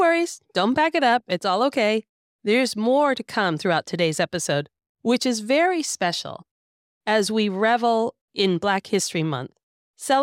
worries, don't back it up, it's all okay. There's more to come throughout today's episode, which is very special as we revel in Black History Month,